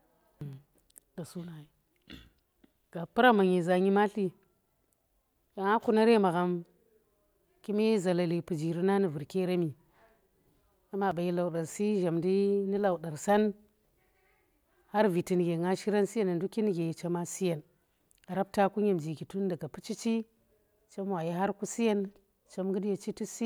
nga kunar ye magham kume zalale pujiri nanu vurki yeremi chema baye laudarsi zhamndi ni lauder san har viti nuge nga shi ran siyen nu nduki nuge chema siyen rapte ku nyem jiki tun daga picici chem washi har ku siyen